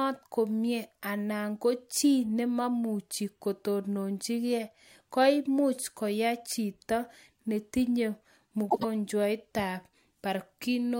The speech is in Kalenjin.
komie ana ko chii nememuchi kotonchikei koimuch koyai chito netinye mugonjwetab parkinson's